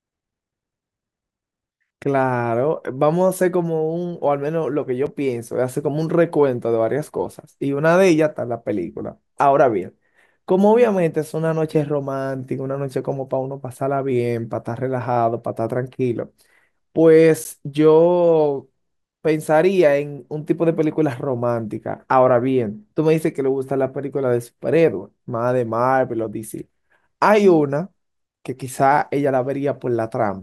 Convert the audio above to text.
Claro, vamos a hacer como un, o al menos lo que yo pienso, es hacer como un recuento de varias cosas. Y una de ellas está en la película. Ahora bien, como obviamente es una noche romántica, una noche como para uno pasarla bien, para estar relajado, para estar tranquilo. Pues yo pensaría en un tipo de película romántica. Ahora bien, tú me dices que le gusta la película de superhéroes, más de Marvel o DC. Hay una que quizá ella la vería por la trama,